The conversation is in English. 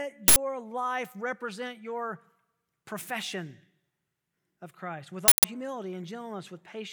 your life represent your profession of Christ, with all humility and gentleness, with patience,